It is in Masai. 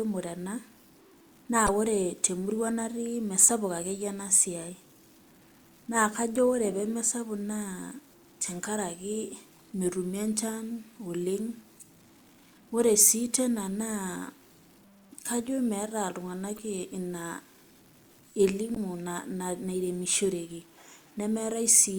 enkiremore ena n ore temurua natii mesapuk akeyie enasiai nakajo ore pamasapuk na tenkaraki nemetumi enchan oleng, ore si tena na kajo meeta ltunganak ina elimu nairemishoreki nemeetai si